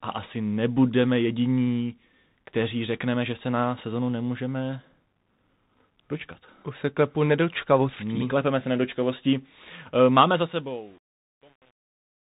a asi nebudeme jediní, kteří řekneme, že se na sezonu nemůžeme dočkat. Už se klepu nedočkavostí. Klepeme se nedočkavostí. E, máme za sebou už kompletní předsezónní